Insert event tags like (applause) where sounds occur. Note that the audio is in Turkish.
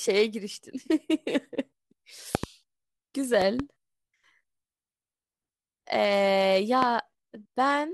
şeye giriştin. (laughs) Güzel. Ee, ya ben